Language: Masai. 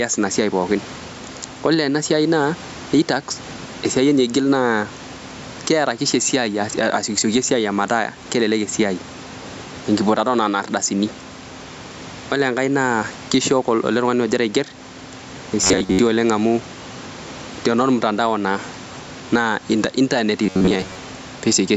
iyas ina siai pookin. Kore ena siai naa e itax esiai enye aigil naa kearakisha esiai asioki esiai omataa kelelek esiai enkiputata oo nena ardasini. Ore enkae naa keisdho ale tungani ogira aiger esiai kiti oleng amuu te nolmutandao naa, naaa internet eitumia pesioki